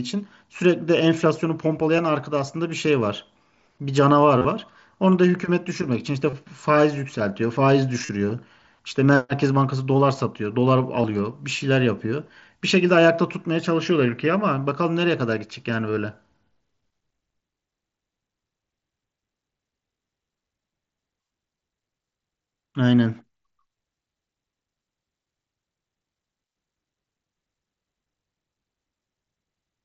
için sürekli de enflasyonu pompalayan arkada aslında bir şey var bir canavar var. Onu da hükümet düşürmek için işte faiz yükseltiyor, faiz düşürüyor. İşte Merkez Bankası dolar satıyor, dolar alıyor, bir şeyler yapıyor. Bir şekilde ayakta tutmaya çalışıyorlar ülkeyi ama bakalım nereye kadar gidecek yani böyle. Aynen.